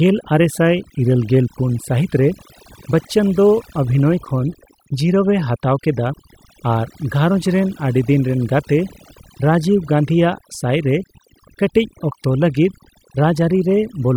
ᱜᱮᱞᱟᱨᱮᱥᱟᱭ ᱤᱨᱟᱹᱞᱜᱮᱞ ᱯᱩᱱ ᱥᱟᱦᱤᱛ ᱨᱮ ᱵᱚᱪᱪᱚᱱ ᱫᱚ ᱚᱣᱤᱱᱚᱭ ᱠᱷᱚᱱ ᱡᱤᱨᱟᱹᱣᱼᱮ ᱦᱟᱛᱟᱣ ᱠᱮᱫᱟ ᱟᱨ ᱜᱷᱟᱨᱚᱡ ᱨᱮᱱ ᱟᱹᱰᱤᱫᱤᱱ ᱨᱮᱱ ᱜᱟᱛᱤ ᱨᱟᱡᱤᱵ ᱜᱟᱱᱫᱷᱤᱭᱟᱜ ᱥᱟᱭ ᱨᱮ ᱠᱟᱴᱤᱪ ᱚᱠᱛᱚ ᱞᱟᱹᱜᱤᱛ ᱨᱟᱡᱟᱹᱨᱤ ᱨᱮᱭ